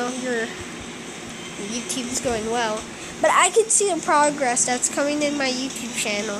your YouTube is going well. But I can see the progress that's coming in my YouTube channel,